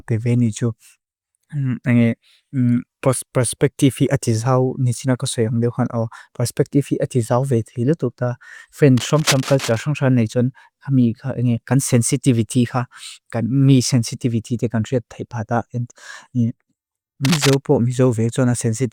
ape veni tso. Perspective hi a tisao, nitsinakasayang liu khan o perspective hi a tisao vei thii loo tsa. Fen shong shong kalcha shong shong nei tson ha mi kan sensitivity ha. Kan mi sensitivity de kan riat thai pata. Misopo, miso vei tson ha sensitivity